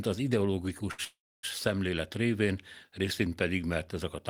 az ideológikus szemlélet révén, részint pedig, mert ezek a